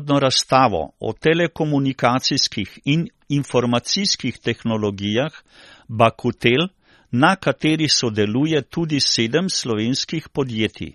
razstavo o telekomunikacijskih in informacijskih tehnologijah Bakutel, na kateri sodeluje tudi sedem slovenskih podjetij.